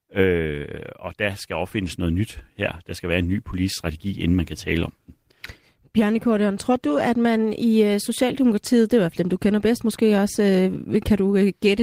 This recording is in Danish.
Øh, og der skal opfindes noget nyt her. Der skal være en ny politisk strategi, inden man kan tale om Bjarne Kortøren, tror du, at man i øh, Socialdemokratiet, det er i hvert fald dem, du kender bedst, måske også, øh, kan du øh, gætte